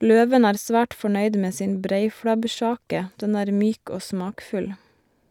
Løven er svært fornøyd med sin breiflabbkjake, den er myk og smakfull.